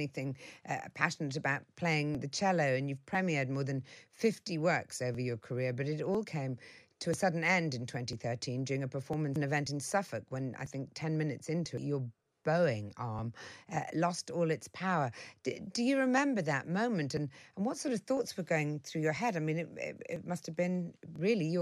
anything, uh, passionate about playing the cello. And you've premiered more than fifty works over your career, but it all came to a sudden end in 2013 during a performance an event in Suffolk when I think 10 minutes into your bowing arm uh, lost all its power. D- do you remember that moment? And, and what sort of thoughts were going through your head? I mean, it, it, it must have been really your